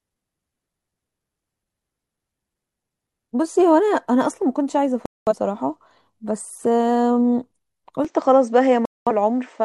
بصي هو انا انا اصلا ما كنتش عايزة فرح بصراحة بس آم، قلت خلاص بقى هي مرة العمر